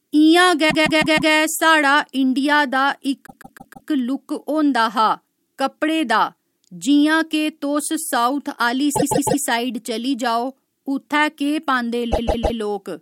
इ'यां गै साढ़ा इंडिया दा इक लुक होंदा हा कपड़े दा जि'यां के तोस साऊथ आह्‌ली साइड़ चली जाओ उत्थै केह् पांदे लोक